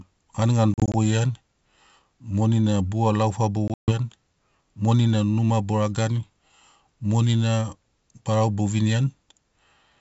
ganigani bo voiani moni na bua laufa bo voiani moni na numa bo ragani moni na barau bo viniani